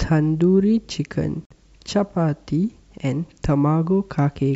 Tandoori Chicken Chapati and Tamago Kake